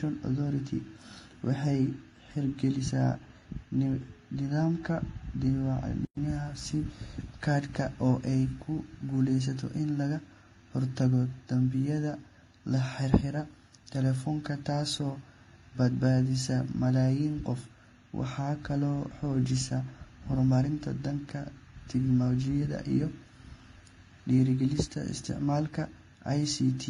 Authority waxay hirgelisay nidaamka diiwaangelinta sim-ka oo ay ku guuleysatay in laga hortago dambiyada la xiriira telefoonada, taasoo badbaadisay malaayiin qof. Waxay kaloo xoojisaa horumarka dhanka tignoolajiyada iyada oo dhiirrigelisa isticmaalka ICT.